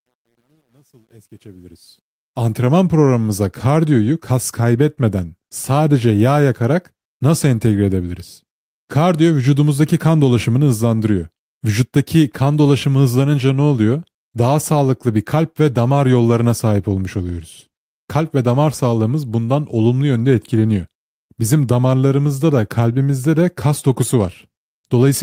yönlerini nasıl es geçebiliriz? Antrenman programımıza kardiyoyu kas kaybetmeden sadece yağ yakarak Nasıl entegre edebiliriz? Kardiyo vücudumuzdaki kan dolaşımını hızlandırıyor. Vücuttaki kan dolaşımı hızlanınca ne oluyor? Daha sağlıklı bir kalp ve damar yollarına sahip olmuş oluyoruz. Kalp ve damar sağlığımız bundan olumlu yönde etkileniyor. Bizim damarlarımızda da kalbimizde de kas dokusu var. Dolayısıyla